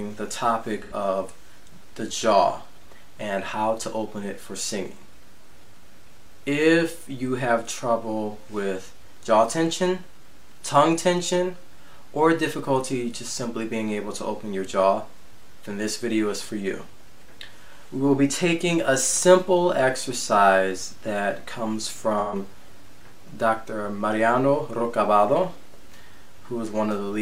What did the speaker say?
the topic of the jaw and how to open it for singing. If you have trouble with jaw tension, tongue tension, or difficulty just simply being able to open your jaw, then this video is for you. We will be taking a simple exercise that comes from Dr. Mariano Rocabado who is one of the